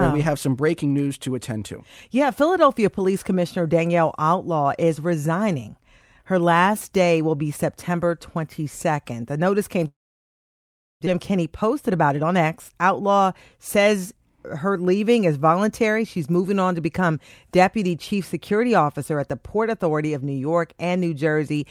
we have some breaking news to attend to. Yeah, Philadelphia Police Commissioner Danielle Outlaw is resigning. Her last day will be September 22nd. The notice came Jim Kenney posted about it on X. Outlaw says her leaving is voluntary. She's moving on to become deputy chief security officer at the Port Authority of New York and New Jersey.